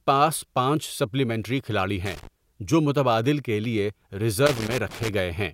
پاس پانچ سپلیمنٹری کھلاڑی ہیں جو متبادل کے لیے ریزرو میں رکھے گئے ہیں۔